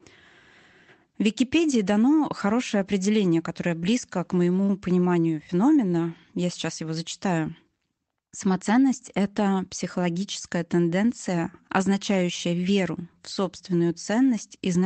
В Википедии дано хорошее определение, которое близко к моему пониманию феномена. Я сейчас его зачитаю. Самоценность — это психологическая тенденция, означающая веру в собственную ценность и